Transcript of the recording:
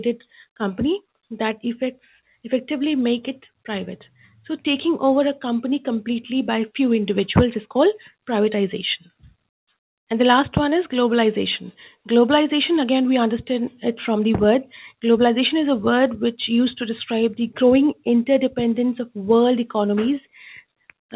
company that effects effectively make it private so taking over a company completely by few individuals is called privatization. And the last one is globalization. Globalization, again, we understand it from the word. Globalization is a word which used to describe the growing interdependence of world economies